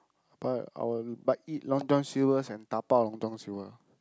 but our but eat Long-John-Silvers and dabao Long-John-Silvers ah